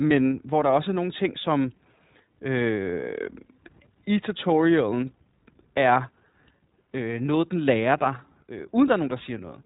Men hvor der også er nogle ting, som øh, i tutorialen er øh, noget, den lærer dig, øh, uden der er nogen, der siger noget.